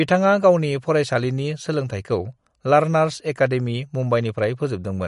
"बिथाङा गावनि फरायसालिनि सोलोंथायखौ लर्नर्स अकादमि, मुंबईनिफ्राय फोजोबदोंमोन।"